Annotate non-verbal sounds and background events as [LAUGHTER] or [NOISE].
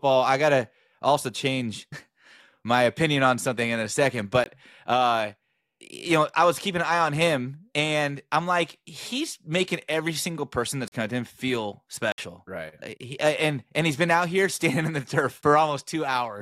football. I gotta also change [LAUGHS] my opinion on something in a second, but uh, you know, I was keeping an eye on him and I'm like, he's making every single person that's come to him feel special. Right. Uh, he, uh, and, and he's been out here [LAUGHS] standing in the turf for almost two hours,